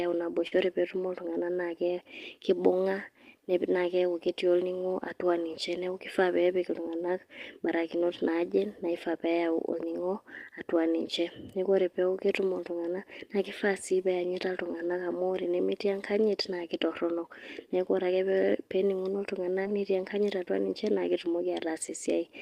keyau naboisho. Ore peetumo iltung'anak, naake kibung'a naake keyaku etii olning'o atua ninje . Neeku kifaa peepik iltung'anak barakinot naje naifaa peeyau olning'o atua ninje. Ore peeku ketumo iltung'anak, naake ifaa sii peeyanyita iltung'anak amu enemetii enkanyit naake torono. Neeku ore ake peening'uno iltung'anak netii enkanyit atua ninje naake etumoki ataas esiai